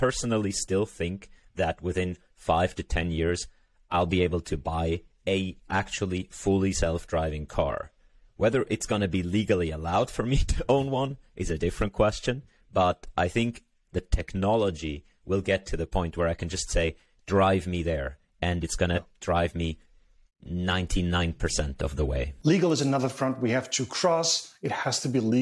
personally still think that within 5 to 10 years I'll be able to buy a actually fully self-driving car. Whether it's going to be legally allowed for me to own one is a different question, but I think the technology will get to the point where I can just say, drive me there. And it's going to drive me 99% of the way. Legal is another front we have to cross. It has to be legal,